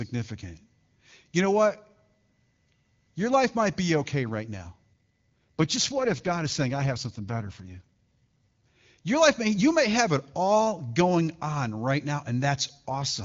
significant. You know what? Your life might be okay right now, but just what if God is saying, I have something better for you? Your life may, you may have it all going on right now, and that's awesome.